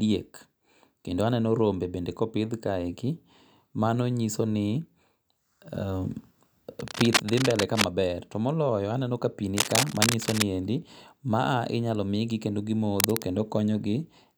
diek kendo a neno rombe bende ka opidh ka e ki mano ngiso ni pith dhi mbele ka e ma ber to moloyo a neno ka pii ni kae ma ngiso ni e ndi ma i nyalo mi gi modho kendo konyo gi